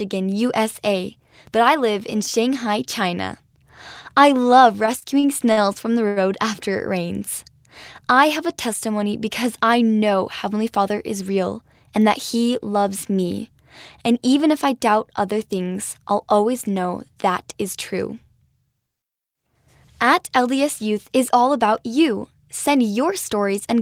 Michigan, USA, but I live in Shanghai, China. I love rescuing snails from the road after it rains. I have a testimony because I know Heavenly Father is real and that He loves me. And even if I doubt other things, I'll always know that is true. At LDS Youth is all about you. Send your stories and